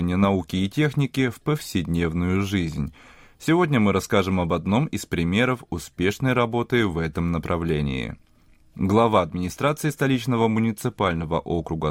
науки и техники в повседневную жизнь. Сегодня мы расскажем об одном из примеров успешной работы в этом направлении. Глава администрации столичного муниципального округа